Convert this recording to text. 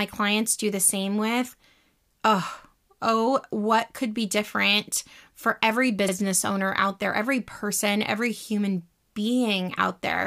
clients do the same with, oh, oh, what could be different for every business owner out there, every person, every human being out there,